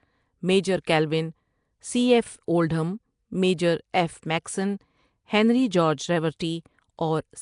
major Colvin, C F Oldham, Major F Mackson, Henry George Raverty اور